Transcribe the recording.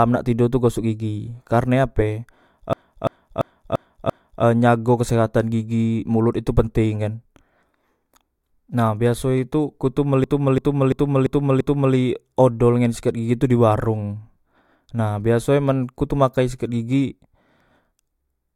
nak tedo tu gosok gigi karne ape e njago kesehatan gigi molot itu penteng kan nah biasoe tu ku tu beli odol ngen sikat gigi kan di warong nah biasoe men ku tu makai sikat gigi